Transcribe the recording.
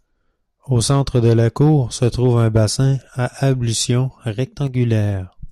Au centre de la cour se trouve un bassin à ablutions rectangulaire.